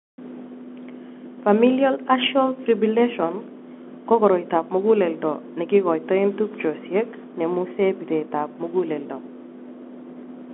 Familial artial fibrillation ko koroitab muguleldo nekikoitoen tubchosiek nemusee bireet ab muguleldo